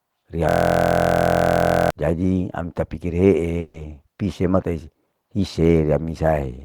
Riya jadi iami tapikir hee, pisie ma tai hise ria misai.